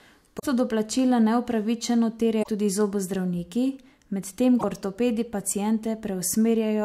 doplačila neupravičeno terjajo tudi zobozdravniki, medtem ortopedi paciente preusmerjajo